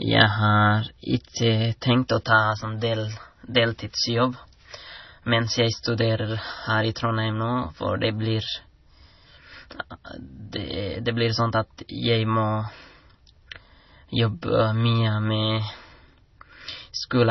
Jeg har ikke tenkt å ta sånn del deltidsjobb mens jeg studerer her i Trondheim nå, for det blir det det blir sånt at jeg må jobbe mye med skolearbeid.